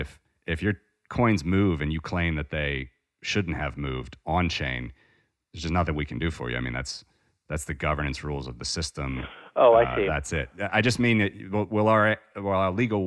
if if your coins move and you claim that they shouldn't have moved on chain, there's just nothing we can do for you. I mean, that's that's the governance rules of the system. Oh, I uh, see. That's it. I just mean that will our will our legal